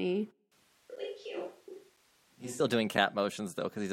funny. Really cute. He's still doing cat motions, though, because he doesn't